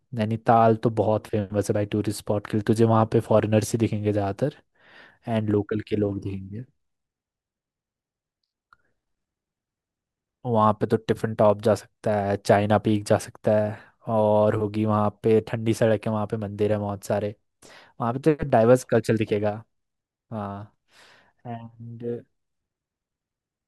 नैनीताल तो बहुत फेमस है भाई टूरिस्ट स्पॉट के लिए तुझे वहाँ पे फॉरेनर्स ही दिखेंगे ज़्यादातर एंड लोकल के लोग दिखेंगे वहाँ पे तो टिफिन टॉप जा सकता है चाइना पीक जा सकता है और होगी वहाँ पे ठंडी सड़क है वहाँ पे मंदिर है बहुत सारे वहाँ पे तो डाइवर्स कल्चर दिखेगा हाँ एंड